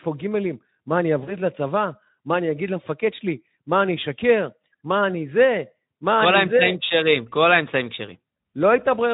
אדפוק גימלים? מה, אני אבריז לצבא? מה, אני אגיד למפקד שלי? מה, אני אשקר? מה, אני זה? מה, אני זה? כל האמצעים כשרים, כל האמצעים כשרים. לא הייתה ברירה,